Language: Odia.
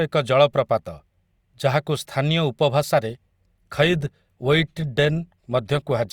ଏକ ଜଳପ୍ରପାତ, ଯାହାକୁ ସ୍ଥାନୀୟ ଉପଭାଷାରେ କ୍ଷୈଦ୍ ୱେଇଟଡେନ୍ ମଧ୍ୟ କୁହାଯାଏ